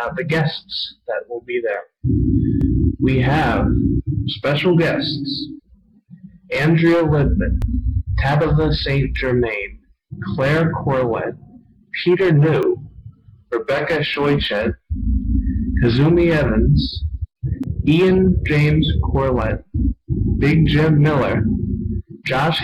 about the guests that will be there. We have special guests Andrea Libman, Tabitha St. Germain, Claire Corlett, Peter New, Rebecca Shoichet, Kazumi Evans, Ian James Corlett, Big Jim Miller, Josh